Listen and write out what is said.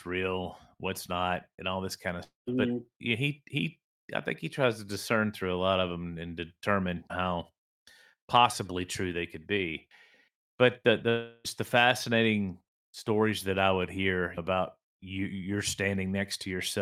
real what's not and all this kind of mm-hmm. but yeah, he he i think he tries to discern through a lot of them and determine how possibly true they could be but the, the, just the fascinating stories that I would hear about you you're standing next to